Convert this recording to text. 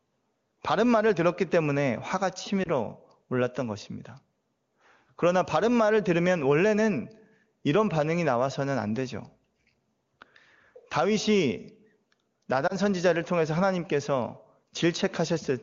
바른 말을 들었기 때문에 화가 치밀어 올랐던 것입니다. 그러나 바른 말을 들으면 원래는 이런 반응이 나와서는 안 되죠. 다윗이 나단 선지자를 통해서 하나님께서 질책하셨을